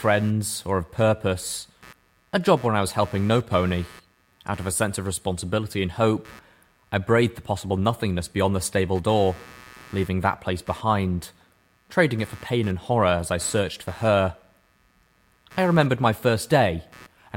friends or of purpose. A job when I was helping no pony. Out of a sense of responsibility and hope, I braved the possible nothingness beyond the stable door, leaving that place behind, trading it for pain and horror as I searched for her. I remembered my first day,